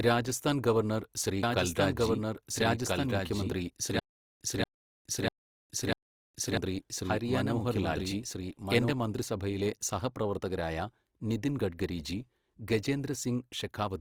Rajasthan governor Shri Kalraj ji, Rajasthan മുഖ്യമന്ത്രി ശ്രീ മുഖ്യമന്ത്രി ശ്രീ മനോഹർ ലാൽ ജി, എന്റെ മന്ത്രിസഭയിലെ സഹപ്രവർത്തകരായ നിതിൻ ഗഡ്കരി ജി, ഗജേന്ദ്ര സിംഗ് ഷെഖാവത്